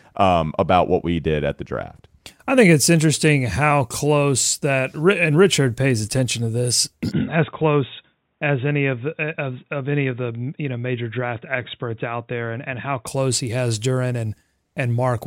um, about what we did at the draft? I think it's interesting how close that, and Richard pays attention to this, as close as any of the, uh, of, of any of the you know major draft experts out there, and, and how close he has Duren and and Mark